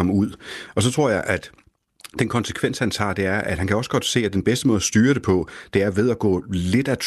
ham ud. Og så tror jeg, at den konsekvens, han tager, det er, at han kan også godt se, at den bedste måde at styre det på, det er ved at gå lidt af